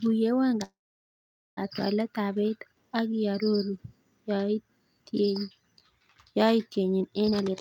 Igueyewan katwalet ab beit ak iaroru yaityenyin en alyet